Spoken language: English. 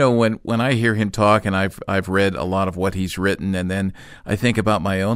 know, when, when I hear him talk and I've I've read a lot of what he's written and then I think about my own